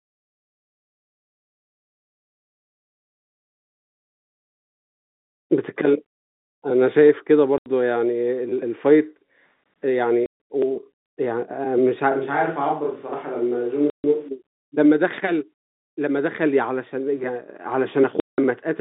بتتكلم انا شايف كده برضو يعني ال- الفايت يعني و... يعني آه، مش ع- مش عارف اعبر بصراحه لما جون سنو لما دخل لما دخل علشان يعني علشان اخوه لما اتقتل